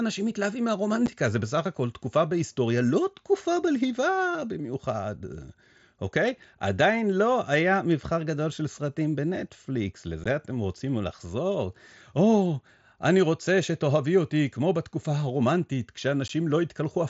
אנשים מתלהבים מהרומנטיקה, זה בסך הכל תקופה בהיסטוריה, לא תקופה בלהיבה במיוחד, אוקיי? Okay? עדיין לא היה מבחר גדול של סרטים בנטפליקס, לזה אתם רוצים לחזור? או, oh, אני רוצה שתאהבי אותי כמו בתקופה הרומנטית, כשאנשים לא התקלחו